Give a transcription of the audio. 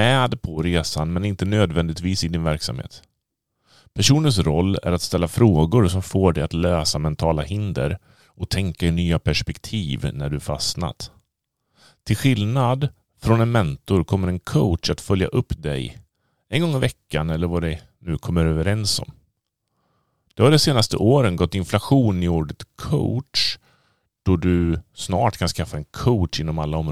med på resan men inte nödvändigtvis i din verksamhet. Personens roll är att ställa frågor som får dig att lösa mentala hinder och tänka i nya perspektiv när du fastnat. Till skillnad från en mentor kommer en coach att följa upp dig en gång i veckan eller vad det nu kommer överens om. Det har de senaste åren gått inflation i ordet coach då du snart kan skaffa en coach inom alla